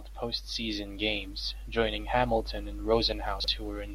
postseason games, joining Hamilton and Rosenhaus who were in the